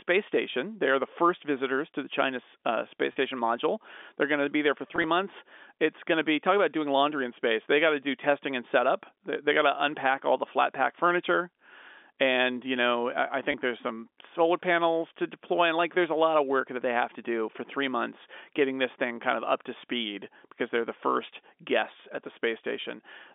space station. They are the first visitors to the China uh, space station module. They're going to be there for three months. It's going to be talk about doing laundry in space. They got to do testing and setup. They, they got to unpack all the flat pack furniture and you know I, I think there's some solar panels to deploy and like there's a lot of work that they have to do for three months getting this thing kind of up to speed because they're the first guests at the space station